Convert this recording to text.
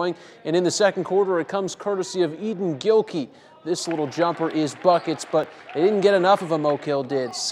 And in the second quarter, it comes courtesy of Eden Gilkey. This little jumper is buckets, but they didn't get enough of them, Oak Hill did.